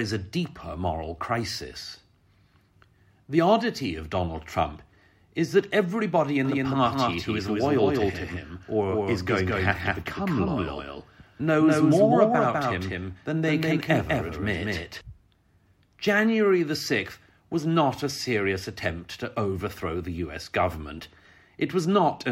is a deeper moral crisis. The oddity of Donald Trump is that everybody in the party who is loyal to him, or is going to have to become loyal, knows more about him than they can ever admit. January the 6th was not a serious attempt to overthrow the US government. It was not